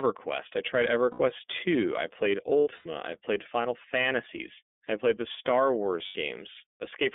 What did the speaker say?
EverQuest. I tried EverQuest 2. I played Ultima. I played Final Fantasies. I played the Star Wars games. Escape